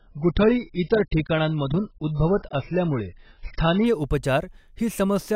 गुठळी इतर ठिकाणांमधून उद्भवत असल्यामुळे, स्थानीय उपचार ही समस्या